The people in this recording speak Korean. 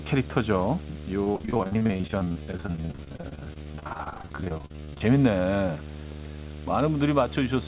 캐릭터죠. 요, 요 애니메이션에서는요. 예. 아, 그래요. 재밌네. 많은 분들이 맞춰주셨습니다.